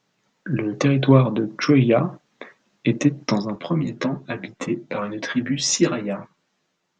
Le territoire de Xuejia était dans un premier temps habité par une tribu Siraya.